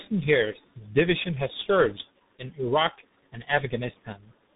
recent years, the division has served in Iraq and Afghanistan.